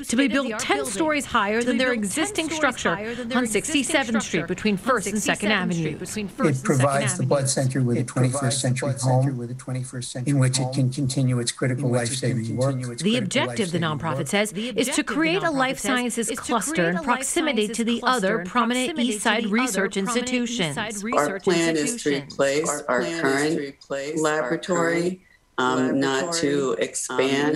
state of the art building to be built 10 stories higher than their existing structure on 67th Street between 1st and 2nd Avenues. It provides the Blood Center with a 21st century home in which it can continue its critical life saving work. The objective, the nonprofit says, is to create a life sciences cluster in proximity to the other prominent Eastside research institutions. Our plan is to replace our current laboratory. Um,